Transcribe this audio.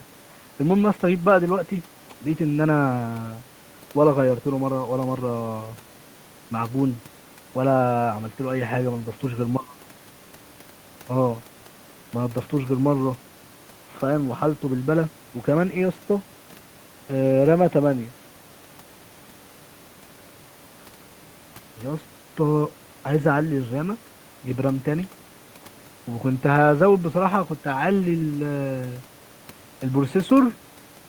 المهم يا اسطى جيت بقى دلوقتي لقيت ان انا ولا غيرت له مره ولا مره معجون ولا عملت له اي حاجه ما نضفتوش غير مره اه ما نضفتوش غير مره فاهم وحالته بالبلة وكمان ايه يا اسطى آه، رمى 8 يا اسطى عايز اعلي الرامه اجيب رام تاني وكنت هزود بصراحه كنت هعلي ال- البروسيسور